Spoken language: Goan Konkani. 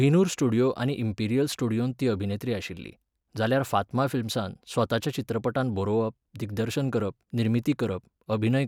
कोहिनूर स्टुडिओ आनी इम्पिरियल स्टुडियोंत ती अभिनेत्री आशिल्ली, जाल्यार फातमा फिल्म्सांत, स्वताच्या चित्रपटांत बरोवप, दिग्दर्शन करप, निर्मिती करप, अभिनय